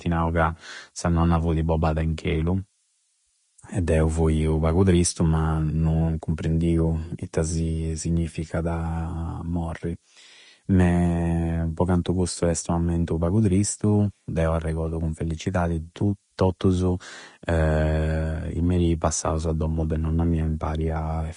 nau ca sa nonna fudi bobada in chelu e deu fui u pagu tristu, ma non cumprendiu itta signficiada morri. Po cantu custu esti unu ammentu u pagu tristu, deu arregodu cun felliccidadi tottusu i meri passausu a dommu de nonna mia impari a